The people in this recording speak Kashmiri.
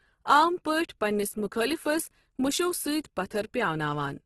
عام پٲٹھۍ پنِنِس مُخٲلفس مُشَو سۭتۍ پَتَر پیاناوان۔